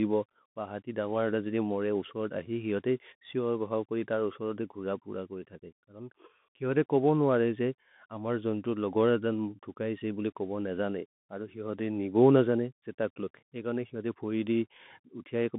उसवर्ड आही हिहोते सिवर भाव करी तार उसवर्ड दे खुरा पुरा करी ठाके। कारण हिहोते कबों ना जाने जे आमार जन्तु लगोरा धन धुकाई से बुले कबों ना जाने, आरो हिहोते निबों ना जाने चे ताकलोक। एकाने हिहोते फुरीडी उत्या एक